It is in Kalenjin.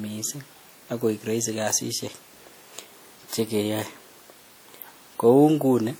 mising ak koik roisi kasishek chekeyoe, kouu nguni